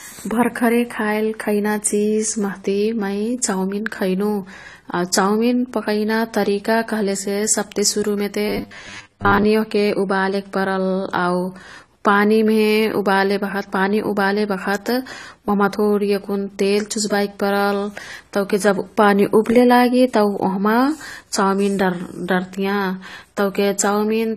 भर्खरे खाईल खैना चिज मह्तीमै चाउमिन खैनु। चाउमिन पकैना तरिका कह्लेसे सब्ति सुरुमेते पानी ओह्के उबालेक परल। आऊ पानीमे उबालेबखत पानीउबाले बखत ओह्मा थोरीएकुन तेल चुचबाईक परल। तौके जब पानी उब्लेलागी तौ ओह्मा चाउमिन डर्तियाँ। तौके चाउमिन